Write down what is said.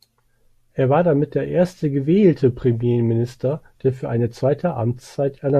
Er war damit der erste "gewählte" Premierminister, der für eine zweite Amtszeit ernannt